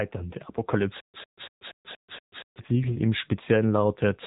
Reitern der Apokalypse. Siegel im Speziellen lautet,